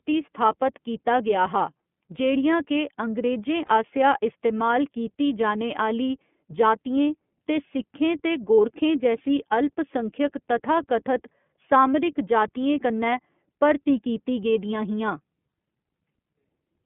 प्रतिस्थापत कीता गेआ हा, जेह्‌‌ड़ियां के अंग्रेजें आसेआ इस्तेमाल कीती जाने आह्‌‌‌ली जातियें ते सिक्खें ते गोरखें जैसी अल्पसंख्यक तथाकथत 'सामरिक जातियें' कन्नै भर्ती कीती गेदियां हियां।